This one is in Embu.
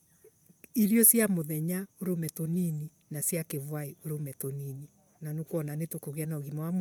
Irio cia muthenya urumo tanini na cia kivwaii urumatunini na nukwona nitukugia na ugima wa